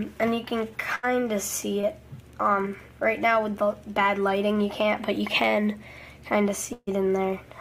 and you can kind of see it. Um, right now with the bad lighting, you can't, but you can kind of see it in there